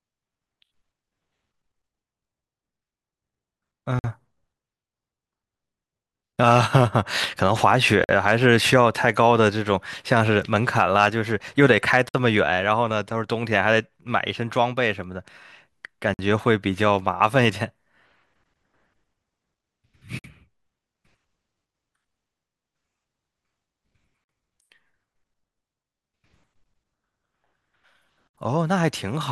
嗯啊，哈哈，可能滑雪还是需要太高的这种像是门槛啦，就是又得开这么远，然后呢，都是冬天还得买一身装备什么的，感觉会比较麻烦一点。哦，那还挺好